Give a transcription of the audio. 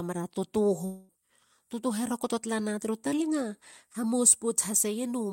mera tutuho. tutuhe rokoto talana turu talinga hamos pots haseienu